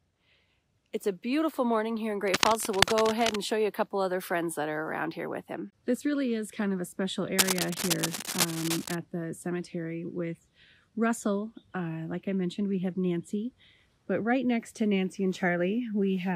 It's a beautiful morning here in Great Falls, so we'll go ahead and show you a couple other friends that are around here with him. This really is kind of a special area here um, at the cemetery with Russell, uh, like I mentioned, we have Nancy, but right next to Nancy and Charlie, we